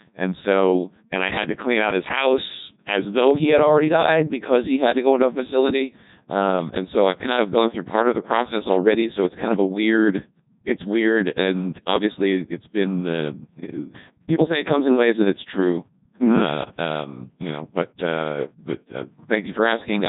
and so and I had to clean out his house as though he had already died because he had to go into a facility. Um, and so I've kind of gone through part of the process already. So it's kind of a weird. It's weird, and obviously it's been. Uh, people say it comes in waves, and it's true. Mm-hmm. Uh, um, you know, but uh, but uh, thank you for asking.